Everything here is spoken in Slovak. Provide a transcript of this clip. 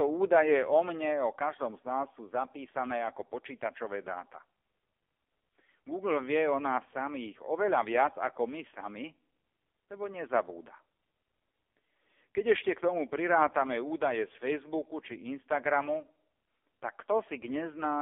údaje o mne, o každom z nás sú zapísané ako počítačové dáta. Google vie o nás samých oveľa viac ako my sami, lebo nezabúda. Keď ešte k tomu prirátame údaje z Facebooku či Instagramu, tak kto si k neznámy,